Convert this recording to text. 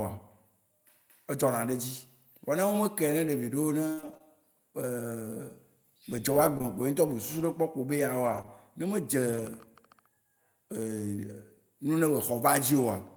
e dzɔ na ɖe edzi. Vɔ ne wó me kae ne ɖevi ɖe wó oo, ne be dzɔ va agbe kpo ye ŋutɔ bu susu ɖe kpɔ kpo be yea wɔa, ne me dze nu yine be xɔ va dzi oa,,